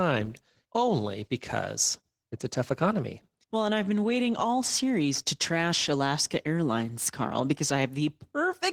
time only because it's a tough economy. Well, and I've been waiting all series to trash Alaska Airlines, Carl, because I have the perfect